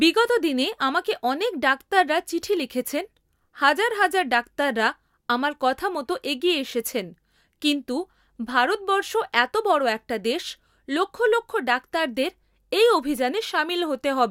বিগত দিনে আমাকে অনেক ডাক্তাররা চিঠি লিখেছেন, হাজার হাজার ডাক্তাররা আমার কথা মতো এগিয়ে এসেছেন, কিন্তু ভারতবর্ষ এত বড় একটা দেশ, লক্ষ লক্ষ ডাক্তারদের এই অভিযানে সামিল হতে হবে।